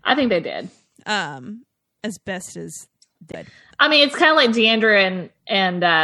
I think they did. Um, as best as could. I mean, it's kind of like Deandra and and uh,